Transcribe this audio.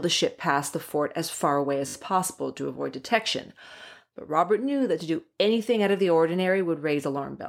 the ship past the fort as far away as possible to avoid detection. But Robert knew that to do anything out of the ordinary would raise alarm